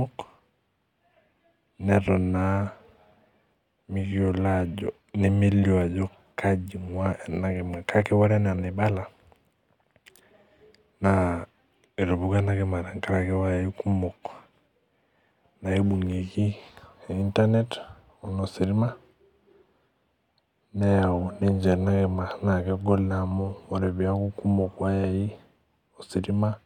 neton aa mikiyiolo ajo kai ingua enakima kake ore enaibala na etupukuo enakima tenkaraki wayai kumok naibungieki e internet oshi ositima neyau ninche amu kegol amu kekumok wayai ositima